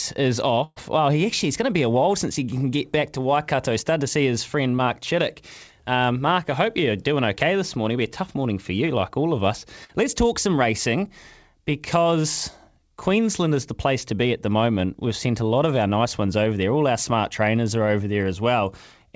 is off, well, he actually it's going to be a while since he can get back to Waikato Stud to see his friend Mark Chittick. Um, Mark, I hope you're doing okay this morning. It'll be a tough morning for you, like all of us. Let's talk some racing because Queensland is the place to be at the moment. We've sent a lot of our nice ones over there. All our smart trainers are over there as well,